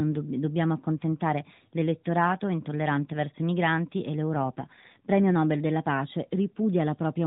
non dobb- dobbiamo accontentare l'elettorato intollerante verso i migranti e l'Europa. Premio Nobel della pace ripudia la propria